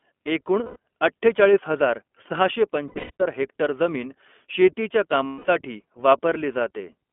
एकूण अठ्ठेचाळीस हजार सहाशे पंचाहत्तर हेक्टर जमीन शेतीच्या कामांसाठी वापरली जाते.